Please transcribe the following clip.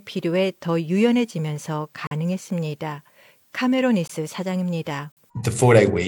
필요에 더 유연해지면서 가능했습니다. 카메로니스 사장입니다. the four-day